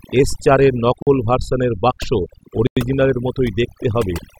S চারের নকল ভার্সনের বাক্স অরিজিনালের মতই দেখতে হবে